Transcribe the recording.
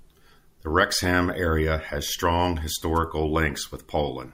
The Wrexham area has strong historical links with Poland.